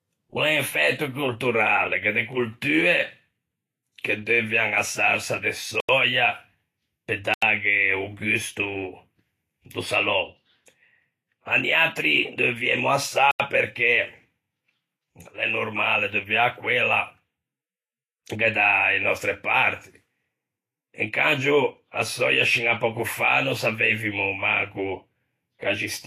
O l'é un fæto colturale, gh'é de coltue che deuvian a sarsa de söia pe dâghe o gusto do salou, ma niatri incangio deuviemmo a sâ, perché l'é normale deuviâ quella, gh'é quella da-e nòstre parti, e incangio a söia scin à pöco fa no saveivimo manco che